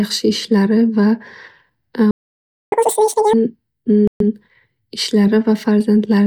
yaxshi ishlari va o'z ustida ishlagan umm ishlari va farzandlarining